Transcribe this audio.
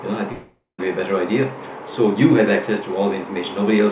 you know I think would be a better idea so you have excess to all the information nobody else